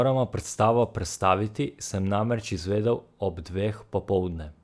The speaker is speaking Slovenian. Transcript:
moramo predstavo prestaviti, sem namreč izvedel ob dveh popoldne.